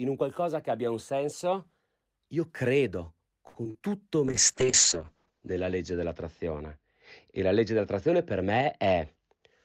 in un qualcosa che abbia un senso, io credo con tutto me stesso nella legge dell'attrazione e la legge dell'attrazione per me è